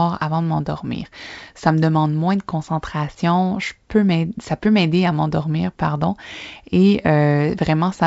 avant de m'endormir. Ça me demande moins de concentration, ça peut m'aider à m'endormir, pardon, et euh, vraiment ça